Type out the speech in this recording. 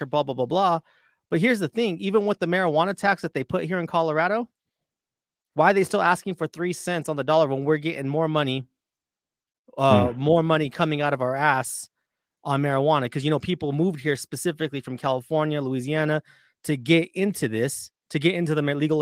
blah blah blah blah. But here's the thing even with the marijuana tax that they put here in Colorado, why are they still asking for three cents on the dollar when we're getting more money, uh, hmm. more money coming out of our ass on marijuana? Because, you know, people moved here specifically from California, Louisiana to get into this, to get into the legalization